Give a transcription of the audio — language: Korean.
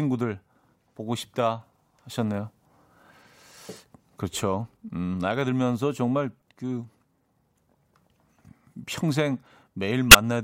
친구들, 보고 싶다 하셨네요. 그렇죠. 음, 나이가 들면서 정말 그 평생 매일 만나야